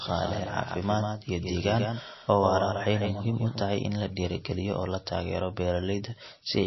dhaqaale, caafimaad iyo deegaan oo waara waxayna muhiim u tahay in la dhiirrigeliyo oo la taageero beeraleyda si ay